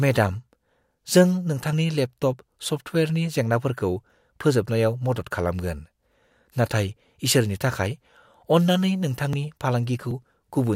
madam, जों नोंथांनि laptop सफ्टअयेरनि जेंनाफोरखौ फोजोबनायाव मदद खालामगोन, नाथाय इसोरनि थाखाय, अन्नानै नोंथांनि फालांगिखौ गुबुन